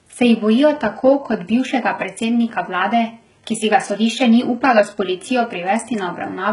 Se jih bojijo tako kot bivšega predsednika vlade, ki si ga sodišče ni upalo s policijo privesti na obravnavo?